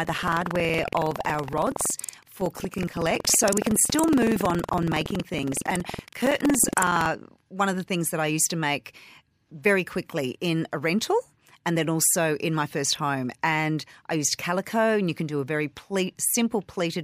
the hardware of our rods for click and collect. So we can still move on on making things. And curtains are one of the things that I used to make very quickly in a rental and then also in my first home. And I used calico, and you can do a very simple pleated